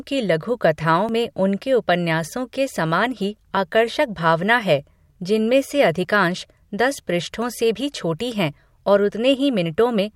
की लघु कथाओं में उनके उपन्यासों के समान ही आकर्षक भावना है, जिनमें से अधिकांश दस पृष्ठों से भी छोटी हैं और उतने ही मिनटों में